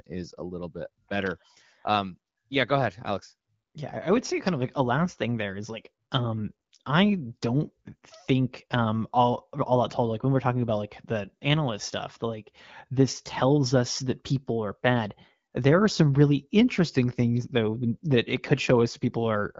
is a little bit better um, yeah go ahead alex yeah i would say kind of like a last thing there is like um I don't think um, all all that told like when we're talking about like the analyst stuff, the, like this tells us that people are bad. There are some really interesting things though that it could show us people are